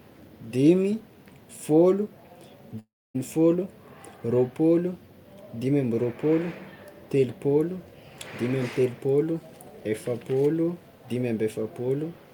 dimy, folo, ambin'ny fôlo, rôpolo, dimy ambirôpôlo, telopôlo, dimy ambitelopôlo, efapôlo, dimy ambiefapôlo,